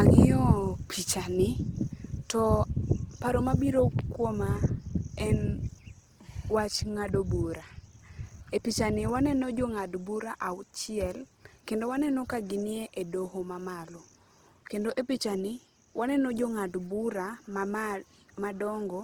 ang'iyo pichani, to apro mabiro kuoma en wach ng'ado bura. E pichani waneno jong'ad bura auchiel kendo waneno ka gin e doho mamalo. Kendo e pichani ,waneno jo ng'ad bura madongo